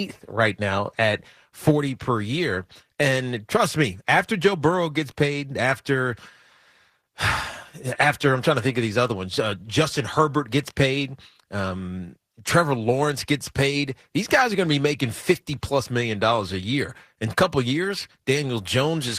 eighth right now at 40 per year. And trust me, after Joe Burrow gets paid, after after I'm trying to think of these other ones, uh, Justin Herbert gets paid, um, Trevor Lawrence gets paid. These guys are going to be making 50 plus million dollars a year. In a couple years, Daniel Jones's